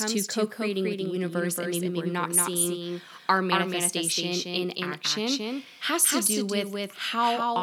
comes to co creating with the universe and maybe we're not seeing our manifestation in action has to do with how